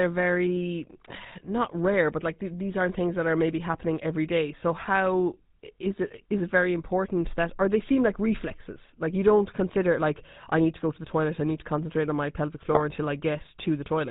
they're very not rare but like th- these aren't things that are maybe happening every day so how is it is it very important that or they seem like reflexes like you don't consider like i need to go to the toilet i need to concentrate on my pelvic floor until i get to the toilet